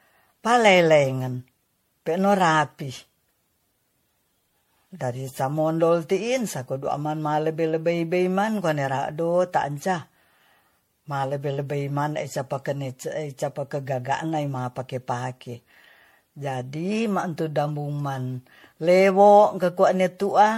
paleleingan peno rapi dari samondol tiin sakondo aman lebei-lebeiman konera ado tanca malebei-lebeiman e sapa kenece ei sapa kegagaan naima pake-pake jadi maantu dabuman lewo kekuanetu'a